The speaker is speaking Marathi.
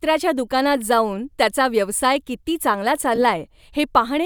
मित्राच्या दुकानात जाऊन त्याचा व्यवसाय किती चांगला चाललाय हे पाहणे